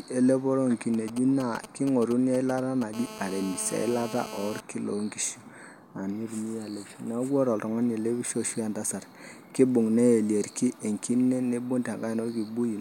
elepore oo nkineji naa eilata naji arimis eilata oorki loo nkishu naa ninye eitumiae, neeku ore oltungani lemusho ashu entasat kidim neelie irki enkine nibung orkibuyu